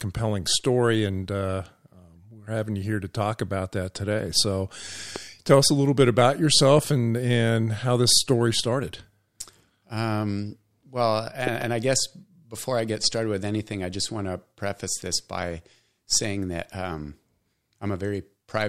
compelling story, and uh, um, we're having you here to talk about that today. So, tell us a little bit about yourself and and how this story started. Um, well, and, and, I guess before I get started with anything, I just want to preface this by saying that um, I'm a very private